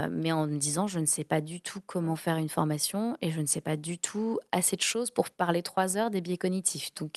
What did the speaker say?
mais en me disant, je ne sais pas du tout comment faire une formation et je ne sais pas du tout assez de choses pour parler trois heures des biais cognitifs. Donc,